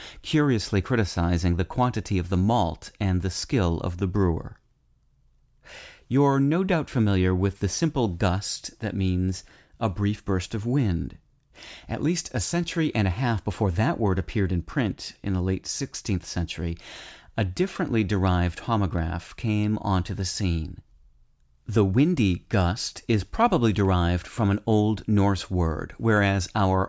curiously criticizing the quantity of the malt and the skill of the brewer. You're no doubt familiar with the simple gust that means a brief burst of wind. At least a century and a half before that word appeared in print in the late 16th century, a differently derived homograph came onto the scene. The windy gust is probably derived from an Old Norse word, whereas our